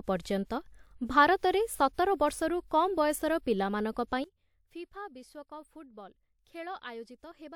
ପର୍ଯ୍ୟନ୍ତ ଭାରତରେ ସତର ବର୍ଷରୁ କମ୍ ବୟସର ପିଲାମାନଙ୍କ ପାଇଁ ଫିଫା ବିଶ୍ୱକପ ଫୁଟବଲ ଖେଳ ଆୟୋଜିତ